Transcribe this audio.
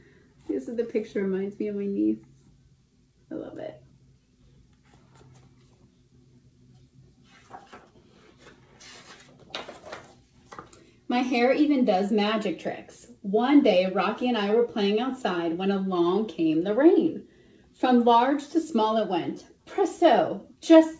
This is the picture reminds me of my niece. I love it. My hair even does magic tricks. One day, Rocky and I were playing outside when along came the rain. From large to small it went. Presto, just